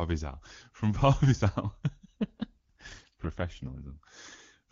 Parvizal. From Parvizal. Professionalism.